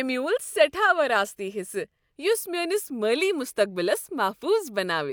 میُول سیٹھاہ وراثتی حصہٕ یس میٲنس مٲلی مستقبلس محفوظ بناو۔